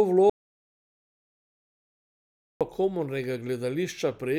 vlogo komornega gledališča